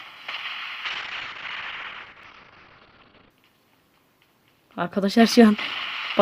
Arkadaşlar şu an